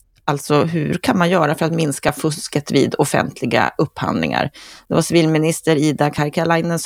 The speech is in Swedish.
Alltså hur kan man göra för att minska fusket vid offentliga upphandlingar? Det var civilminister Ida Karkiainen